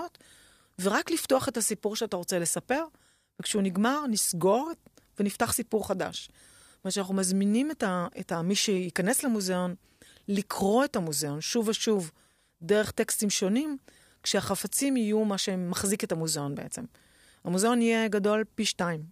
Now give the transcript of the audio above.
ורק לפתוח את הסיפור שאתה רוצה לספר, וכשהוא נגמר, נסגור ונפתח סיפור חדש. מה שאנחנו מזמינים את, ה, את ה, מי שייכנס למוזיאון לקרוא את המוזיאון שוב ושוב דרך טקסטים שונים, כשהחפצים יהיו מה שמחזיק את המוזיאון בעצם. המוזיאון יהיה גדול פי שתיים.